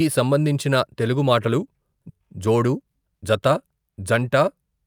కి సంబంధించిన తెలుగు మాటలు జోడు, జత, జంట